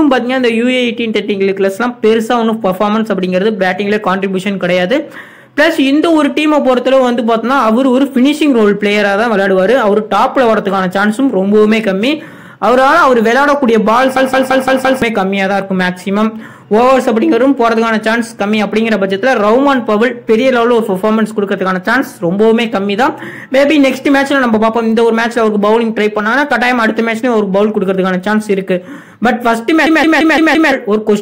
பார்த்தீங்கன்னா இந்த UA eighteen thirteen கிளஸ்லாம் பெருசாக ஒன்றும் பர்ஃபார்மன்ஸ் அப்படிங்கிறது பேட்டிங்கில் கான்ட்ரிபியூஷன் கிடையாது ப்ளஸ் இந்த ஒரு டீமை பொறுத்தளவு வந்து பார்த்தோன்னா அவர் ஒரு ஃபினிஷிங் ரோல் பிளேயராக தான் விளையாடுவார் அவர் டாப்பில் வரதுக்கான சான்ஸும் ரொம்பவுமே கம்மி அவரால் அவர் விளையாடக்கூடிய பால்ஸ் கம்மியாக தான் இருக்கும் மேக்ஸிமம் ஓவர்ஸ் அப்படிங்கிறதும் போகிறதுக்கான சான்ஸ் கம்மி அப்படிங்கிற பட்சத்தில் ரவுமான் பவுல் பெரிய லெவலில் ஒரு பர்ஃபார்மன்ஸ் கொடுக்கறதுக்கான சான்ஸ் ரொம்பவுமே கம்மி தான் மேபி நெக்ஸ்ட் மேட்ச்சில் நம்ம பார்ப்போம் இந்த ஒரு மேட்ச்சில் அவருக்கு பவுலிங் ட்ரை பண்ணாங்கன்னா கட்டாயம் அடுத்த மேட்ச்லேயும் ஒரு பவுல் கொடுக்கறதுக்கான சான்ஸ் இருக்குது பட் ஃபஸ்ட்டு பவுல் ஒரு